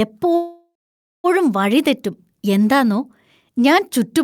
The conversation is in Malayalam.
എപ്പോഴും വഴി തെറ്റും, എന്താന്നോ, ഞാന്‍